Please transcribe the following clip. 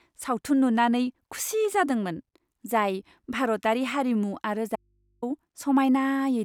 सावथुन नुनानै खुसि जादोंमोन जाय भारतारि हारिमु आरो समायनायै